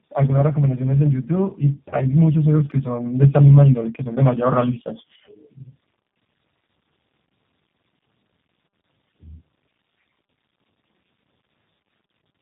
algunas recomendaciones en YouTube y hay muchos juegos que son de esa misma índole, que son demasiado realistas.